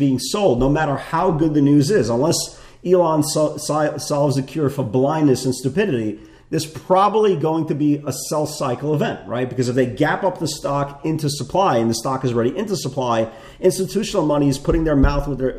being sold, no matter how good the news is, unless Elon so- solves the cure for blindness and stupidity, this probably going to be a sell cycle event, right? Because if they gap up the stock into supply and the stock is already into supply, institutional money is putting their mouth with their